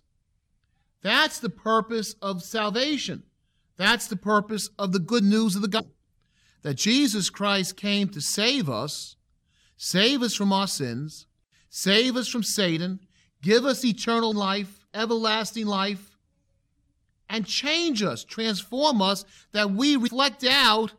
That's the purpose of salvation. That's the purpose of the good news of the gospel that Jesus Christ came to save us, save us from our sins, save us from Satan, give us eternal life, everlasting life, and change us, transform us, that we reflect out